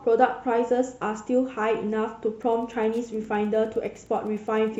product prices are still high enough to prompt Chinese refiner to export refined